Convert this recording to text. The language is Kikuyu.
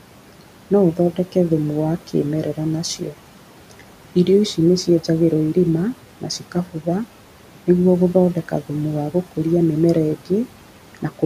no ũthondeke thumu wa kĩĩmerera nacio. Irio ici nĩcienjagĩrwo irima na cikabutha, nĩgwo gũthondeka thumu wa gũkũria mĩmera ĩngĩ na